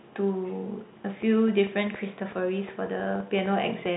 to a few different Cristoforis for the piano exam